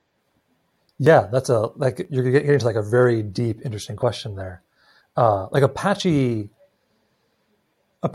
Yeah, that's a like you're getting to like a very deep, interesting question there. Uh, like Apache,